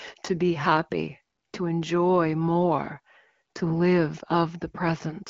to be happy, to enjoy more, to live of the present,